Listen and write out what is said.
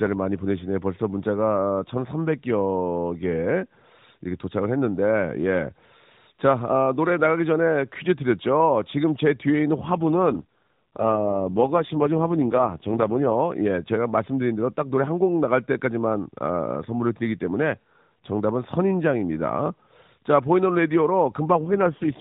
많이 보내시네요. 벌써 문자가 1,300여 개 이렇게 도착을 했는데, 예. 자, 아, 노래 나가기 전에 퀴즈 드렸죠. 지금 제 뒤에 있는 화분은, 아, 뭐가 심어진 화분인가? 정답은요. 예, 제가 말씀드린 대로 딱 노래 한 곡 나갈 때까지만, 아, 선물을 드리기 때문에 정답은 선인장입니다. 자, 보이는 라디오로 금방 확인할 수